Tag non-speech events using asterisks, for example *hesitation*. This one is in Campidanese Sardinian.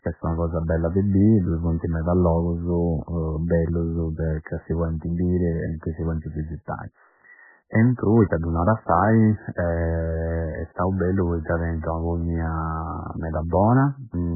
ca esti ua cosa bella de bi. Dui funti meda logusu bellusu ca si pointi biri e ca sipointi visitai. E in pru, itta du naru a fai!? *hesitation* E stau bellu poitta teinti ua coghia meda bona,